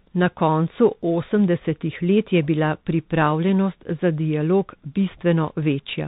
Na koncu osemdesetih let je bila pripravljenost za dialog bistveno večja.